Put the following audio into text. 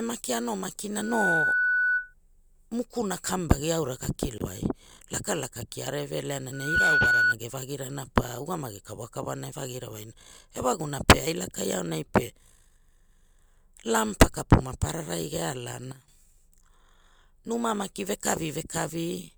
maki ono makina no mukuna kamuvagi aura ga kila wai laka laka kiara eve leana ne irau warana ge vagirana pa ugamagi kawakawa na e vagi wairana ewaguna pe ai lakai auna pe lam pa kapu mapararai ge alana numa maki ve kavi